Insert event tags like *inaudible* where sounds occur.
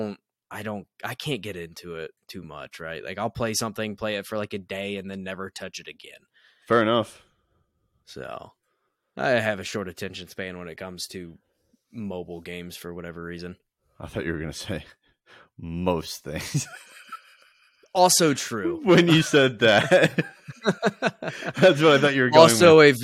I don't I can't get into it too much, right? Like I'll play something, play it for like a day and then never touch it again. Fair enough. So I have a short attention span when it comes to mobile games for whatever reason. I thought you were going to say *laughs* most things. also true. *laughs* When you said that. *laughs* That's what I thought you were going Also with. a